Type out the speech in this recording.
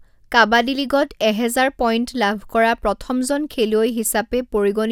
কাবাদী লীগত এহেজাৰ পইণ্ট লাভ কৰা প্ৰথমজন খেলুৱৈ হিচাপে পৰিগণিত